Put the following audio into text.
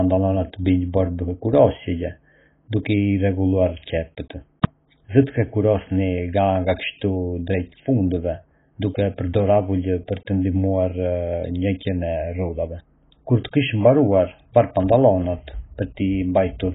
pantallonat mbi një bordë hekurosjeje, duke i rregulluar qepjet. Zëni të hekurosni nga jastëku drejt fundeve, duke përdorur avull për të ndihmuar në heqjen e rrudhave. Kur të kesh mbaruar, var pantallonat për t'i mbajtur